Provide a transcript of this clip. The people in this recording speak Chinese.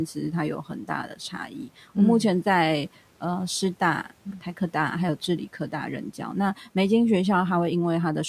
其实它有很大的差异。我目前在呃师大、台科大、还有智理科大、任教，那每间学校它会因为它的